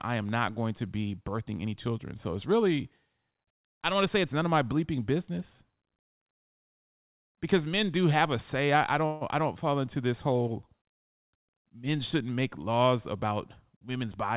I am not going to be birthing any children. So it's really I don't want to say it's none of my bleeping business. Because men do have a say. I, I don't I don't fall into this whole men shouldn't make laws about women's bodies